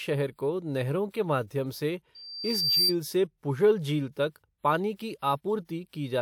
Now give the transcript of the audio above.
शहर को नहरों के माध्यम से इस झील से पुझल झील तक पानी की आपूर्ति की